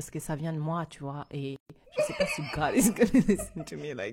parce que ça vient de moi, tu vois. Et je sais pas si God is to listen to me like